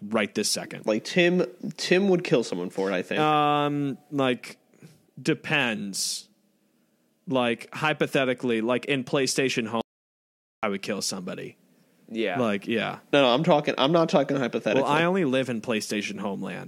right this second. Like Tim, Tim would kill someone for it. I think. Um, like depends. Like hypothetically, like in PlayStation I would kill somebody. Yeah. Like yeah. No, no, I'm talking. I'm not talking hypothetically. Well, I only live in PlayStation Homeland,